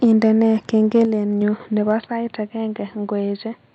indene kengelenyu nebo sait agenge ngoeche